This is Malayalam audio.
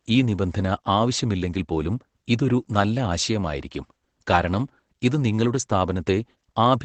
ഈ നിബന്ധന ആവശ്യമില്ലെങ്കിൽ പോലും ഇത് ഒരു നല്ല ആശയമായിരിക്കും, കാരണം ഇത് നിങ്ങളുടെ സ്ഥാപനത്തെ